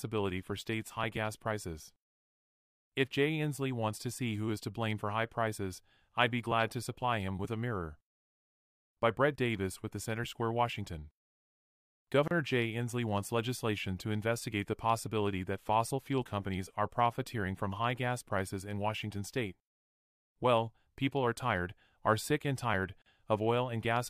responsibility for states' high gas prices. If Jay Inslee wants to see who is to blame for high prices, I'd be glad to supply him with a mirror. By Brett Davis with the Center Square, Washington. Governor Jay Inslee wants legislation to investigate the possibility that fossil fuel companies are profiteering from high gas prices in Washington state. Well, people are tired, are sick and tired, of oil and gas